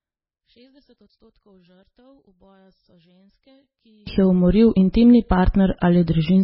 Šestdeset odstotkov žrtev uboja so ženske, ki jih je umoril intimni partner ali družinski